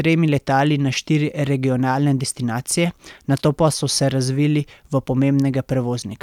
tremi letali na štiri regionalne destinacije, nato pa so se razvili v pomembnega prevoznika.